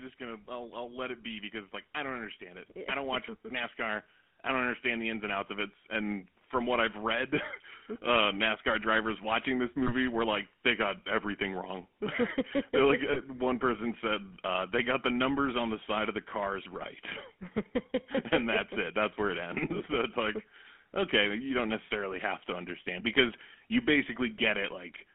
just gonna I'll, I'll let it be because it's like I don't understand it. Yeah. I don't watch NASCAR. I don't understand the ins and outs of it. And from what I've read, uh, NASCAR drivers watching this movie were like, they got everything wrong. They're like, uh, one person said, uh, they got the numbers on the side of the cars right. and that's it. That's where it ends. So it's like, okay, you don't necessarily have to understand because you basically get it. Like,